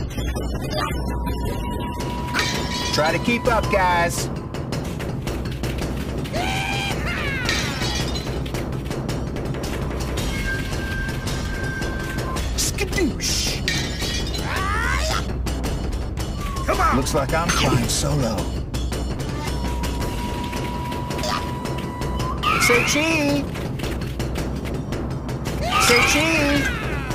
Try to keep up, guys. skadoosh! Come on! Looks like I'm flying solo. Say chee! Say chee!